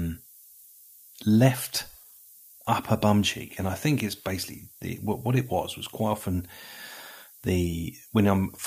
left upper bum cheek, and I think it's basically the, what, what it was was quite often the when I'm fully